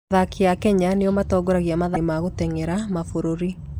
Athaki a Kenya nĩo matongoragia mathako-inĩ ma gũteng'era mabũrũri.